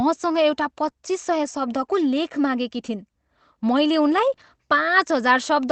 मसँग एउटा पच्चिस सय शब्दको लेख मागेकी थिइन्, मैले उनलाई पाँच हजार शब्दको